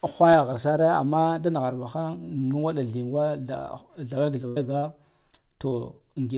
a whaya hir sare, amma da nigharfa ngwagwada dhigwa ɗha ɗhighe ga to ingidan